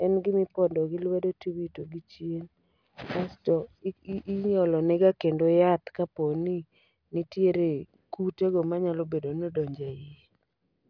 en gimipono gi lwedo tiwito gichien. Kasto, i iolone ga kendo yath kaponi nitiere kute manyalo bedo nodonje iye.